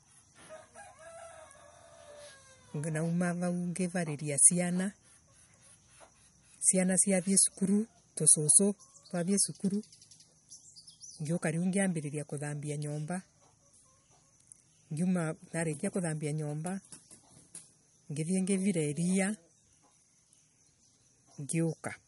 Nauma vau ngivariria ciana. ciana ciathie cukuru tucucu twathie cukuru ngiuka nu ngiambia kuthambia nyomba. Ngiuma Narikia kuthambia nyomba ngithie ngivira iria. Ngiuka